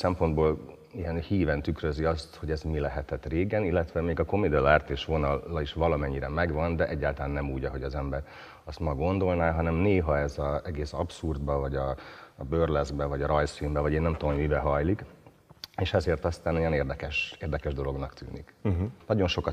szempontból ilyen híven tükrözi azt, hogy ez mi lehetett régen, illetve még a comedial és vonala is valamennyire megvan, de egyáltalán nem úgy, ahogy az ember azt ma gondolná, hanem néha ez az egész abszurdba, vagy a, a bőrleszbe, vagy a rajzfilmbe, vagy én nem tudom, hogy mibe hajlik, és ezért aztán olyan érdekes, érdekes dolognak tűnik. Uh-huh. Nagyon sokat